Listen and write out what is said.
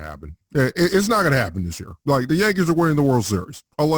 to happen. it's not going to happen this year. Like the Yankees are winning the World Series unless